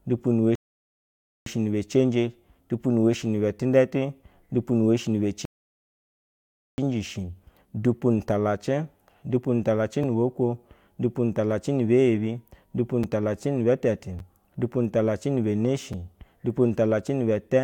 dupu nu woshi ni be cenje dupu nu woshi ni be tidentu dupu nu woshi ni be cijishi dupu nu talace, dupu nu talace ni bako dupu nu talace ni be yebs dupu nu talace ni be tetu dupu nu talace ni be neshi, dupu nu talace ni be te